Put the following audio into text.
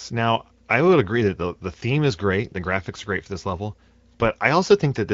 Now I would agree that the the theme is great. The graphics are great for this level, but I also think that